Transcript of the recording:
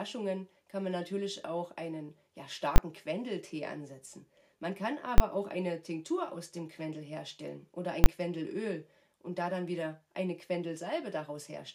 Waschungen kann man natürlich auch einen ja, starken Quendeltee ansetzen. Man kann aber auch eine Tinktur aus dem Quendel herstellen oder ein Quendelöl und da dann wieder eine Quendelsalbe daraus